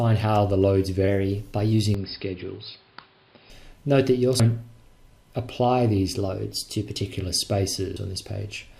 how the loads vary by using schedules. Note that you also don't apply these loads to particular spaces on this page.